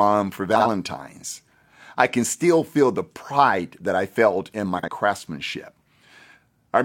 mom for Valentine's. I can still feel the pride that I felt in my craftsmanship. I